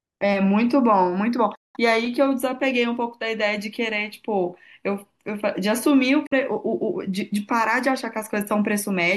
É muito bom, muito bom. E aí que eu desapeguei um pouco da ideia de querer, tipo, eu, eu fa- de assumir o, pre- o, o- o- de, de parar de achar que as coisas são um preço médio,